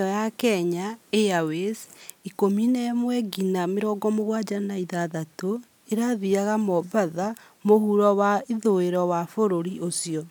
ya Kenya airways 11-76 ĩrathĩaga Mombatha mũhũro wa ĩthũĩro wa bũrũri ũcĩo